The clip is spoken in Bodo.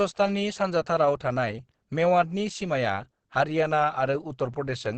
राजस्थाननि सानजाथाराव थानाय मेवातनि सीमाया हारियाणा आरो उत्तर प्रदेशजों